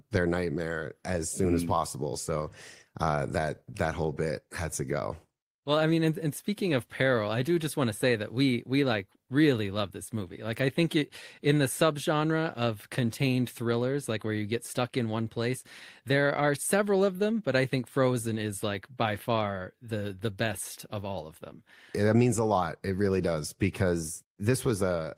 their nightmare as soon mm. as possible. So uh, that that whole bit had to go. Well, I mean, and, and, speaking of peril, I do just want to say that we we like really love this movie. Like, I think it in the subgenre of contained thrillers, like where you get stuck in one place, there are several of them, but I think Frozen is like by far the the best of all of them. That means a lot. It really does because this was a uh,